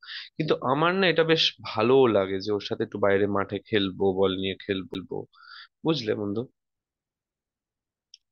কিন্তু আমার না এটা বেশ ভালোও লাগে যে ওর সাথে একটু বাইরে মাঠে খেলবো বল নিয়ে খেলবো বুঝলে বন্ধু